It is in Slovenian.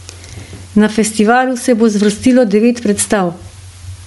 Na festivalu se bo zvrstilo devet predstav.